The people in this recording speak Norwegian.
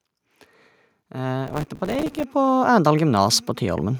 Og etterpå det gikk jeg på Arendal Gymnas på Tyholmen.